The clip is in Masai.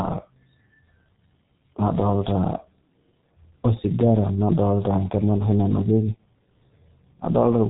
nadaalta osigara nadolita enkima enoshi nainokieki, nadolita